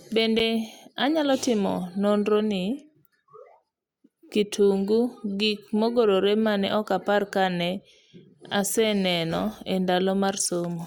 Bende nanyalo timo nonro ni kitungu ,gik mogorre mane ok apar kana see neno endalona mar somo.